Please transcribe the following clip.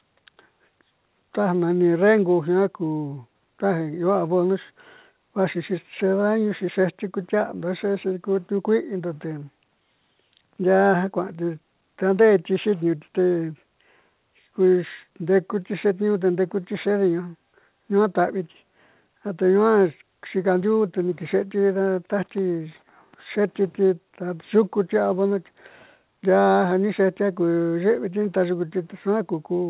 Taja nani rengu jiaa ku ta io abonoxi vaaxixi xeeda'añuxi xejti ku tia'ando a xejti niuukui'indo te ndiaa jiaa kua'ati daande'eti xiitniuuti te ndeeku te xiitniiñuu tendeku ti xeede nuaa ñuaa ta'aviti te ñuaa xiikaandiuu te ni kiixe'eti a tajti xe'etiti taxu'ukuti te suaa ku